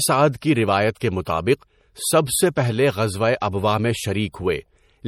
سعد کی روایت کے مطابق سب سے پہلے غزوۂ ابواء میں شریک ہوئے